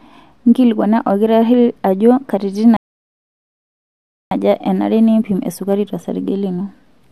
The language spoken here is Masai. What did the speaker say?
Nkilikuana olkitarri ajo katitin aja enare nimpim esukari tosarge lino.